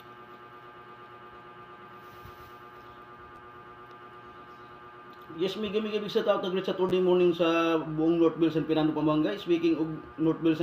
Yes, may gamig-gamig sa tao taglit sa Tuesday morning sa buong Northville, San Fernando, Pampanga. Speaking of Northville,